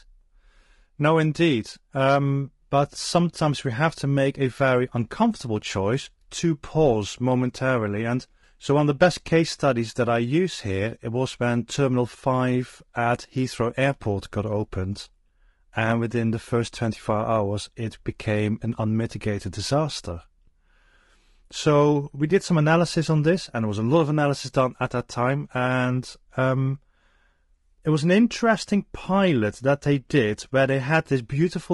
No, indeed. Um, but sometimes we have to make a very uncomfortable choice to pause momentarily and so one of the best case studies that I use here, it was when Terminal 5 at Heathrow Airport got opened. And within the first 24 hours, it became an unmitigated disaster. So we did some analysis on this, and there was a lot of analysis done at that time. And um, it was an interesting pilot that they did where they had this beautiful